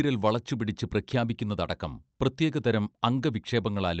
വളച്ചു പിടിച്ച് പ്രഖ്യാപിക്കുന്നതടക്കം പ്രത്യേകതരം അംഗവിക്ഷേപങ്ങളാലും